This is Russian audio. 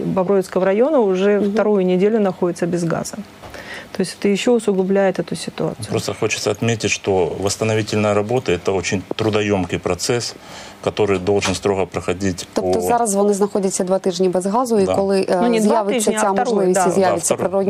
Боброицкого района уже угу. вторую неделю находятся без газа. То есть это еще усугубляет эту ситуацию. Просто хочется отметить, что восстановительная работа – это очень трудоемкий процесс. который должен строго проходить. То тобто по... зараз вони знаходяться два тижні без газу, да. і коли е, ну, з'явиться ця второй, можливість да. і да, природний